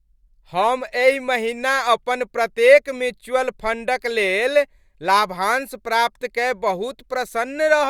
हम एहि महिना अपन प्रत्येक म्यूचुअल फंडक लेल लाभांश प्राप्त कय बहुत प्रसन्न